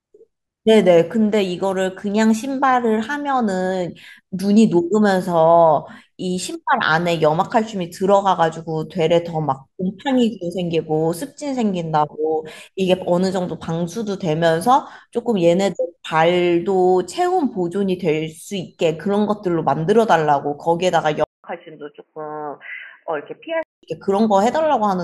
네네. 근데 이거를 그냥 신발을 하면은 눈이 녹으면서 이 신발 안에 염화칼슘이 들어가가지고 되레 더 막 곰팡이도 생기고 습진 생긴다고 이게 어느 정도 방수도 되면서 조금 얘네들 발도 체온 보존이 될 수 있게 그런 것들로 만들어 달라고 거기에다가 염화칼슘도 조금 어, 이렇게 피할 수 있게 그런 거 해달라고